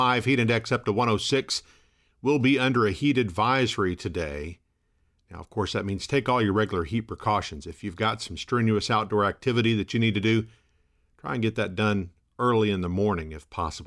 heat index up to 106. We'll be under a heat advisory today. Now, of course, that means take all your regular heat precautions. If you've got some strenuous outdoor activity that you need to do, Try and get that done early in the morning if possible.